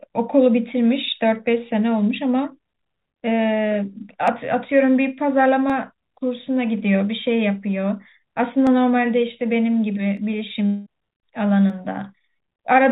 okulu bitirmiş dört beş sene olmuş ama e, at- atıyorum bir pazarlama kursuna gidiyor bir şey yapıyor. Aslında normalde işte benim gibi bilişim alanında.